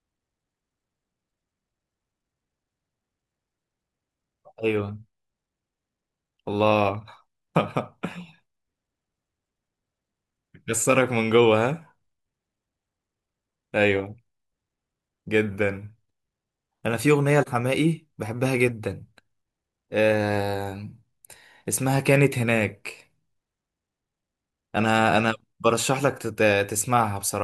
أيوه الله كسرك من جوه ها؟ أيوه جدا انا في اغنيه لحماقي بحبها جدا آه اسمها كانت هناك انا انا برشح لك تت- تسمعها